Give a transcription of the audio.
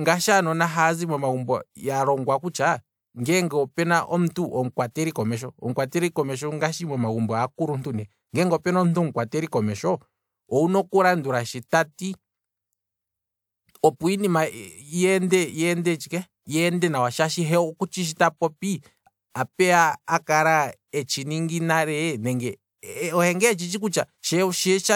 ngaashi aanona hazi momagumbo ya longwa kutya ngeenge opena omuntu omukwateli komesho ngaashi momagumbo aakuluntu ne, ngeenge opena omukwateli komesho owuna okulandula sho tati opo iinima yeende yeende tshike, yeende nawa shaashi he okutshi shi tapopi, a peya akala hetshi ningi nale ohe ngaa etshitshi kutya shee